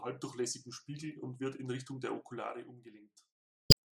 halbdurchlässigen Spiegel und wird in Richtung der Okulare umgelenkt.